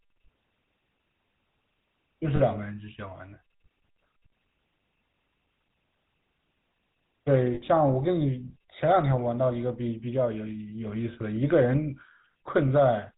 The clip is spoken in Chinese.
就是两个人之间玩的。对，像我跟你前两天玩到一个比比较有有意思的，一个人困在